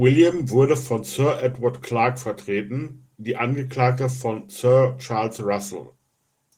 William wurde von Sir Edward Clarke vertreten, die Angeklagten von Sir Charles Russell.